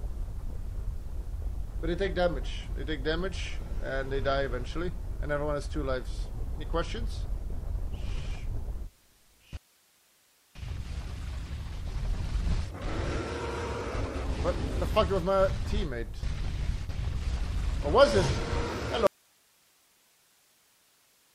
But they take damage. They take damage, and they die eventually. And everyone has two lives. Any questions? What the fuck was my teammate? Or was it? Hello,